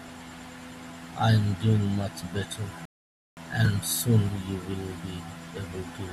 I'm doing much better, and soon you'll be able to